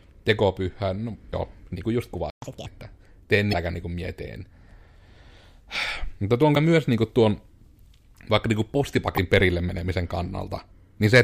tekopyhä, no, joo, niin kuin just kuvasitkin, että teen äläkä niin kuin mie teen. Mutta tuon myös niin kuin tuon vaikka niin kuin postipaketin perille menemisen kannalta, niin se,